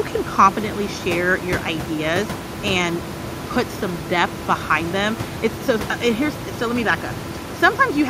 can confidently share your ideas and put some depth behind them. It's so uh, here's uh, so let me back up. Sometimes you